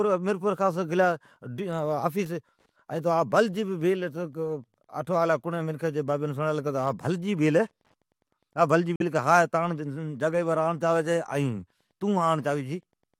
گلا میرپورخاص آفیسیم۔ اتھو بھلجی بھل بہ الا ھوی۔ بابین الی کرین سرالین کہ ھا بھلجی بھل ہے ھا تانجی جگائیم آر چاھوی ائین تون ای جی